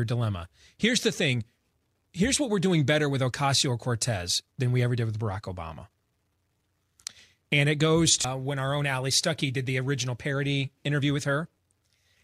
dilemma. Here's the thing here's what we're doing better with Ocasio Cortez than we ever did with Barack Obama. And it goes uh, when our own Allie Stuckey did the original parody interview with her.